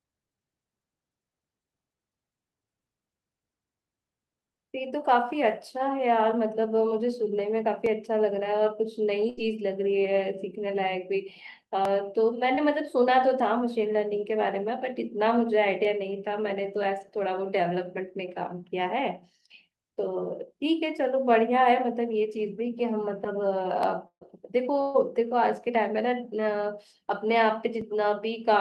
ये तो काफी अच्छा है यार मतलब मुझे सुनने में काफी अच्छा लग रहा है और कुछ नई चीज लग रही है सीखने लायक भी अ, तो मैंने मतलब सुना तो था मशीन लर्निंग के बारे में बट इतना मुझे आइडिया नहीं था मैंने तो ऐसे थोड़ा बहुत डेवलपमेंट में काम किया है तो ठीक है चलो बढ़िया है मतलब ये चीज भी कि हम मतलब अ, अ, देखो देखो आज के टाइम में ना अ, अपने आप पे जितना भी काम